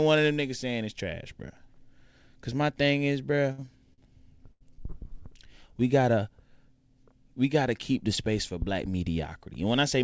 one of them niggas saying it's trash, bro. Because my thing is, bro, we got to we got to keep the space for black mediocrity. And when I say